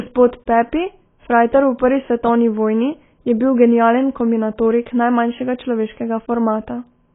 Gospod Pepi, frajtar v prvi svetovni vojni, je bil genialen kombinatorik najmanjšega človeškega formata.